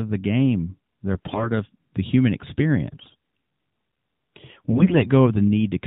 of the game. They're part of the human experience. When we let go of the need to